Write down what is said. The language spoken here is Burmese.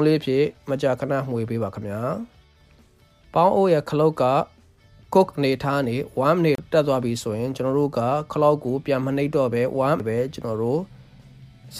းလေးဖြင့်မကြာခဏမှွေပေးပါခင်ဗျာပေါင်းအိုးရဲ့ခလုတ်က cook အနေထားနဲ့ warm အနေတက်သွားပြီဆိုရင် ကျွန်တော်တို့က cloud ကိုပြန်မနှိပ်တော့ပဲ warm ပဲကျွန်တော်တို့ဆ